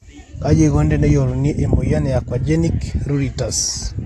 kaji eikoni teneyiolouni emoyian e aquagenic pruritus?